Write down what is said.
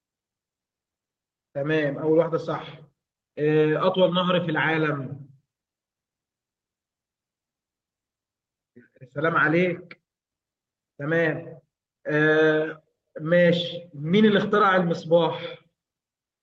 تمام اول واحده صح آه، اطول نهر في العالم سلام عليك تمام آه، ماشي مين اللي اخترع المصباح